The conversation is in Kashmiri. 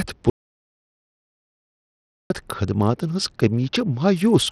پر باپت خدماتن ہنزکٔمی چھ مایوس